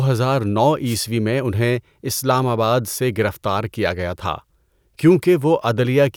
ہزار نو عیسوی میں انہیں اسلام آباد سے گرفتار کیا گیا تھا کیونکہ وہ عدلیہ